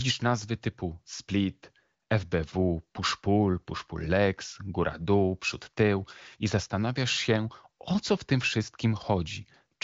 widzisz nazwy typu Split, FBW, push-pull, push-pull-legs, góra-dół, przód-tył i zastanawiasz się, o co w tym wszystkim chodzi.